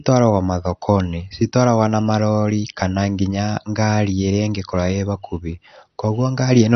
cigĩtwaragwo mathokonĩ, citwaragwo na marori kana nginya ngari iria ĩngĩkorwo ĩhakuhĩ, koguo ngari ĩno